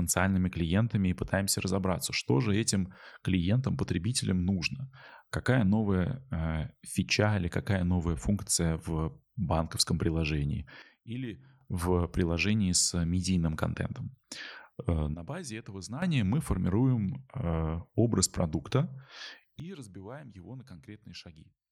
потенциальными клиентами и пытаемся разобраться, что же этим клиентам, потребителям нужно, какая новая а, фича или какая новая функция в банковском приложении или в приложении с медийным контентом. А, на базе этого знания мы формируем образ продукта и разбиваем его на конкретные шаги.